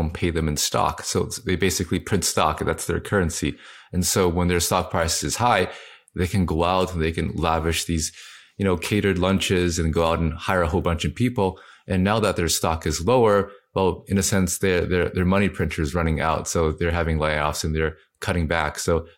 and pay them in stock. So they basically print stock. That's their currency. And so when their stock price is high, they can go out and they can lavish these, you know, catered lunches and go out and hire a whole bunch of people. And now that their stock is lower, well, in a sense, their their their money printer is running out, so they're having layoffs and they're cutting back. So